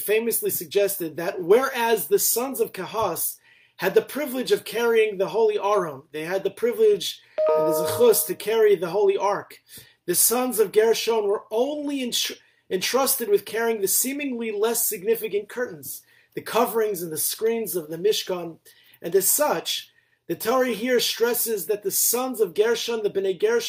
famously suggested that whereas the sons of Kahas had the privilege of carrying the holy Aron, they had the privilege and the zechus to carry the holy ark, the sons of Gershon were only in entrusted with carrying the seemingly less significant curtains, the coverings and the screens of the Mishkan, and as such, the Torah here stresses that the sons of Gershon, the Bnei Gershon,